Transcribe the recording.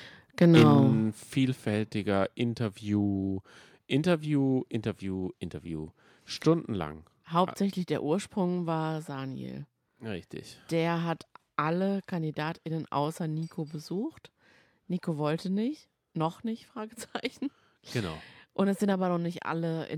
Genau. In vielfältiger Interview, Interview, Interview, Interview. Stundenlang. Hauptsächlich der Ursprung war Saniel. Richtig. Der hat alle KandidatInnen außer Nico besucht. Nico wollte nicht, noch nicht, Fragezeichen. Genau. Und es sind aber noch nicht alle